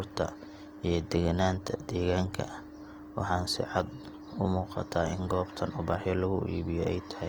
urta, iyo degenaanta deegaanka – waxaana si cad u muuqata in goobtan ubaxyo lagu iibiyo ay tahay